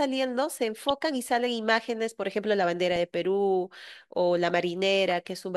saliendo, se enfocan y salen imágenes, por ejemplo, la bandera de Perú o la marinera, que es un